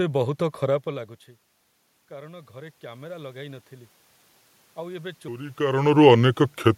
ବହୁତ ଖରାପ ଲାଗୁଛି କାରଣ ଘରେ କ୍ୟାମେରା ଲଗାଇ ନଥିଲି, ଆଉ ଏବେ ଚୋରି କାରଣରୁ ଅନେକ କ୍ଷତି